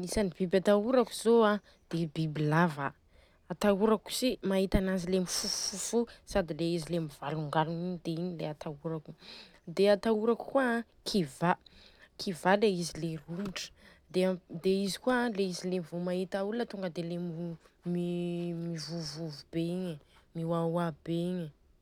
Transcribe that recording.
Anisany biby atahorako zô a dia biby lava. Atahorako si mahita ananjy le mifofofofo sady le izy mivalongalogna igny dia igny dia atahorako. Dia atahorako koa a kiva, kiva a le izy le romotra. Dia izy koa le izy vao mahita olona dia le mivovovo be igny, mioaoa be igny.